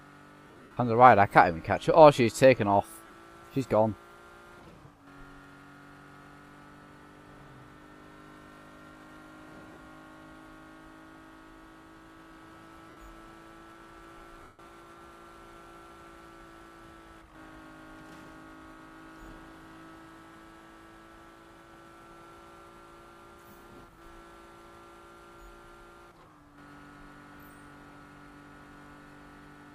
the right. I can't even catch her. Oh, she's taken off. She's gone.